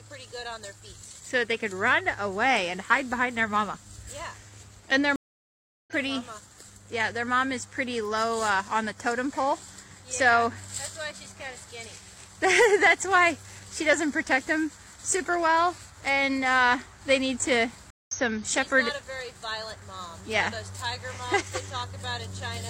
pretty good on their feet. So that they could run away and hide behind their mama. Yeah. And their pretty. Mama. Yeah, their mom is pretty low uh, on the totem pole. Yeah, so that's why she's kind of skinny. that's why she doesn't protect them super well and uh, they need to some shepherd. She's not a very violent mom. Yeah. You know, those tiger moms they talk about in China,